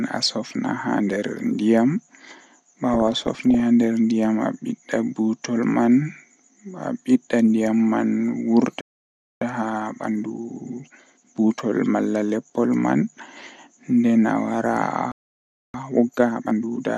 e nay e jweenay nden jemma bo don laata cappan e jweetati e didi feere e tati